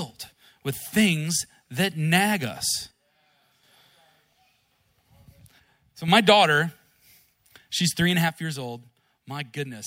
with things that nag us. So, my daughter, she's three and a half years old. My goodness.